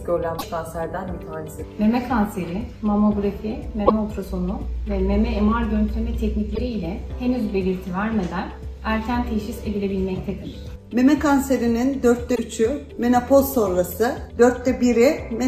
görülen 5 kanserden bir tanesi. Meme kanseri, mamografi, meme ultrasonu ve meme MR görüntüleme teknikleri ile henüz belirti vermeden erken teşhis edilebilmektedir. Meme kanserinin dörtte üçü menopoz sonrası, dörtte biri